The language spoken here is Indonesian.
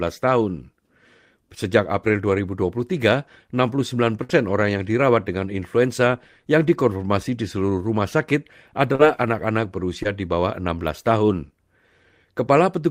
tahun. Sejak April 2023, 69 persen orang yang dirawat dengan influenza yang dikonfirmasi di seluruh rumah sakit adalah anak-anak berusia di bawah 16 tahun. Kepala